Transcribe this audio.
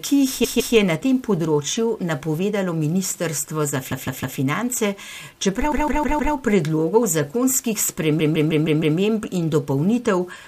ki jih je na tem področju napovedalo ministrstvo za finance, čeprav predlogov zakonskih sprememb in dopolnitev